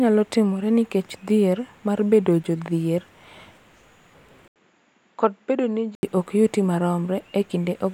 nyalo timore nikech dhier mar bedo jodhier kod bedo ni ji ok yuti maromre e kind